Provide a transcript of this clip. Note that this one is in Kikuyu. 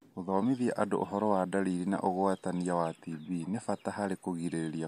Gũthomithia andũ ũhoro wa ndariri na ũgwatania wa TB nĩ bata harĩ kũgirĩrĩria